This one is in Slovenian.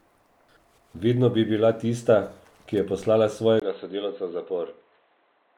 Vedno bi bila tista, ki je poslala svojega sodelavca v zapor.